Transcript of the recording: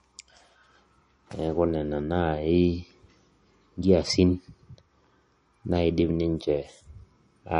Neeku nena nai nkiasin naidim ninche